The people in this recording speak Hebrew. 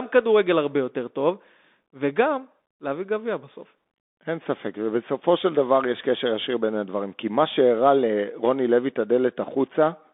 כדורגל הרבה יותר טוב, וגם להביא גביע בסוף. אין ספק, ובסופו של דבר יש קשר ישיר בין הדברים, כי מה שהראה לרוני לוי את הדלת החוצה,